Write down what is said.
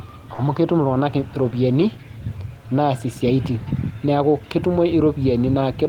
amu ketum iltunganak iropiyiani naasie siaitin neeku ketumoyu ropiyani nedou